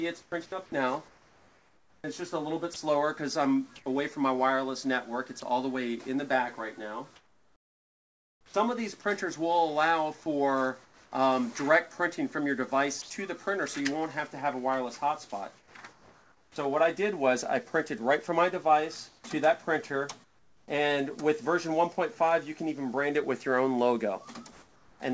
it's printing up now. it's just a little bit slower because I'm away from my wireless network. It's all the way in the back right now. Some of these printers will allow for um, direct printing from your device to the printer so you won't have to have a wireless hotspot. So what I did was I printed right from my device to that printer and with version 1.5 you can even brand it with your own logo. And